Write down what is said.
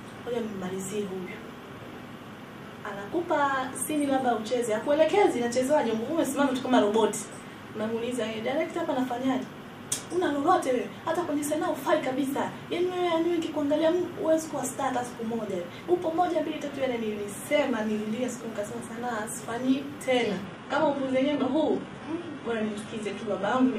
ngoja nimalizie huyu anakupa sini labda ucheze, akuelekezi inachezewaje, umesimama tu kama roboti unamuuliza yeye eh, director hapa nafanyaje? Una lolote wewe? Hata kwenye sana ufai kabisa. Yaani wewe yani nikikuangalia huwezi kuwa star hata siku moja. Upo moja mbili tatu yale nilisema nililia siku nikasema sana sifanyi tena. Kama upuzi wenyewe ndo huu. Hmm, bora nimsikize tu babangu